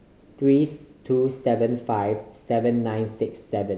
three two seven five seven nine six seven